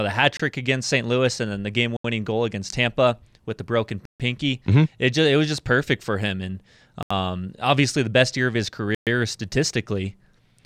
the hat trick against St. Louis, and then the game-winning goal against Tampa with the broken pinky. Mm-hmm. It just it was just perfect for him, and um, obviously the best year of his career statistically.